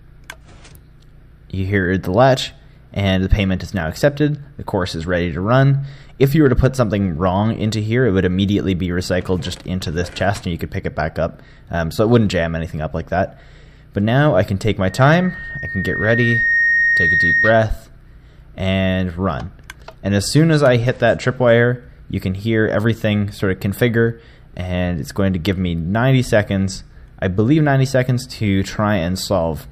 You hear the latch and the payment is now accepted. The course is ready to run. If you were to put something wrong into here, it would immediately be recycled just into this chest and you could pick it back up. Um, so it wouldn't jam anything up like that. But now I can take my time, I can get ready, take a deep breath, and run. And as soon as I hit that tripwire, you can hear everything sort of configure and it's going to give me 90 seconds, I believe 90 seconds to try and solve